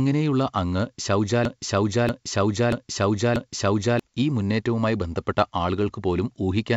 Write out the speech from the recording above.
അങ്ങനെയുള്ള അങ്ങ് ശൗചാലയം ഈ മുന്നേറ്റവുമായി ബന്ധപ്പെട്ട ആളുകൾക്ക് പോലും